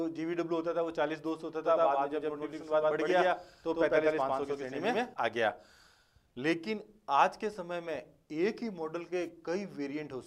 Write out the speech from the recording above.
जी V W होता था वो चालीस दो सौ होता था बाद में जब नोटिफिकेशन बाद बढ़ गया तो पैंतालीस पाँच सौ की श्रेणी में आ गया लेकिन आज के समय में एक ही मॉडल के कई वेरियंट हो